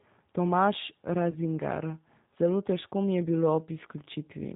Tomaž Razingar: "Zelo težko mi je bilo ob izključitvi.